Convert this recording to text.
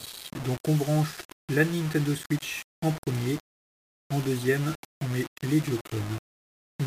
Donc on branche la Nintendo Switch en premier. En deuxième, on met les joy On